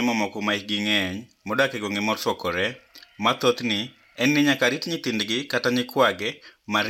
e mamoko ma hikgi nig'eniy modak e gwenige mosokore, ma thothni e niyaka rit niyithinidgi kata niyikwagi,